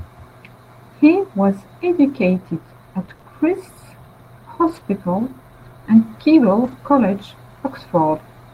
He was educated at Christ's Hospital and Keble College, Oxford.